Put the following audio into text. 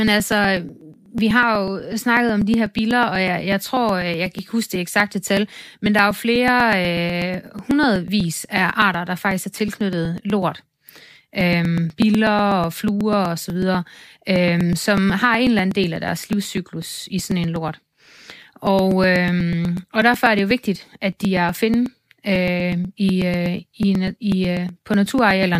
altså, vi har jo snakket om de her biller, og jeg, jeg tror, øh, jeg kan ikke huske det eksakte tal, men der er jo flere øh, hundredvis af arter, der faktisk er tilknyttet lort. Øhm, biller og fluer og så videre, øhm, som har en eller anden del af deres livscyklus i sådan en lort. Og, øhm, og derfor er det jo vigtigt, at de er at finde øh, i, øh, i, i, øh, på naturarealerne